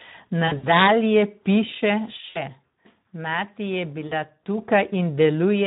Nadalje piše še: "Mati je bila tukaj in deluje,